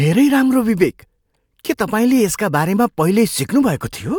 धेरै राम्रो विवेक! के तपाईँले यसका बारेमा पहिल्यै सिक्नुभएको थियो?